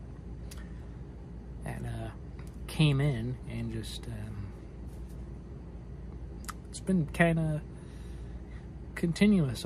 that uh, came in and just um, it's been kind of continuous